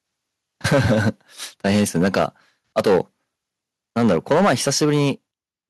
大変ですね。なんか、あと、なんだろう、この前久しぶりに